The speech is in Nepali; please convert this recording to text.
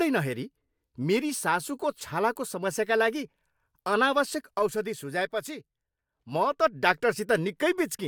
नहेरी मेरी सासुको छालाको समस्याका लागि अनावश्यक औषधि सुझाएपछी म त डाक्टरसित निकै बिच्किएँ।